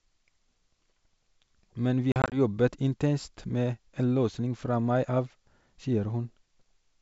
Men vi har jobbet intenst med en løsning fra mai av, sier hun.